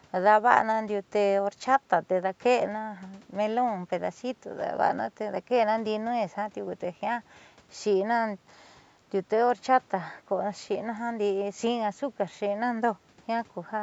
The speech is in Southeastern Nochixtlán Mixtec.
daava'ano ndiute horchata te daake'ena melón pedacito daava'ana te daake'ena ndii nuez ja tiuku te jiaa xi'ina ndiute de horchata xi'ina sin azucar xiinando jiaa ku ja